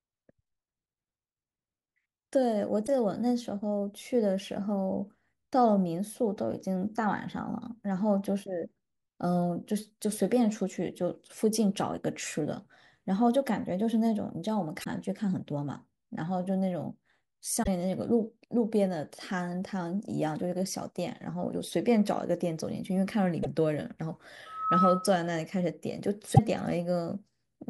对，我得我那时候去的时候，到了民宿都已经大晚上了，然后就是，嗯、就是就随便出去，就附近找一个吃的，然后就感觉就是那种，你知道我们看韩剧看很多嘛，然后就那种相于那个路路边的摊摊一样，就是个小店，然后我就随便找一个店走进去，因为看到里多人，然后然后坐在那里开始点，就随点了一个。